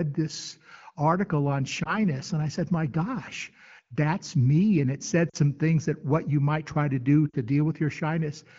this article on shyness, and I said, My gosh, that's me. And it said some things that what you might try to do to deal with your shyness.